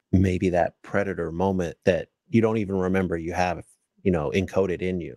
maybe that predator moment that you don't even remember you have, you know, encoded in you.